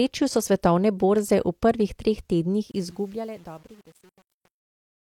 povprečju so svetovne borze v prvih treh tednih izgubljale dobrih deset odstotkov.